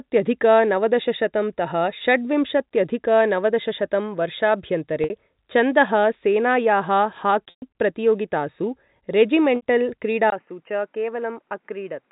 नवदशशतं तः षड्विंशत्यधिक नवदशशतं वर्षाभ्यन्तरे, चन्दः सेनायाः हाकीप्रतियोगितासु, रेजिमेण्टल् क्रीडासु च केवलं अक्रीडत्।